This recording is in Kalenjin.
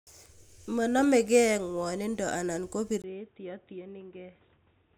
mamegegei ngaanindo anan ko piret yeatienenge